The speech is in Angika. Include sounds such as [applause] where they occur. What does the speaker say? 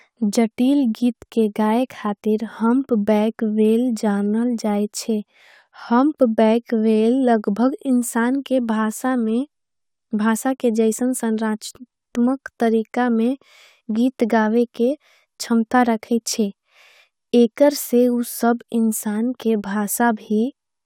जटील गीत के गाए खातिर हम्पबैकवेल जानल जायच्छे। हम्पबैकवेल लगभग इनसान के भासा में, भासा के जैसन [hesitation] सन्राच्टमक तरीका में गीत गावे के छम्ता रखेच्छे। एकर से उस सब इनसान के भासा भी